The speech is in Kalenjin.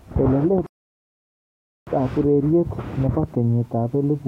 Telelet ab ureriet nebo kenyit ab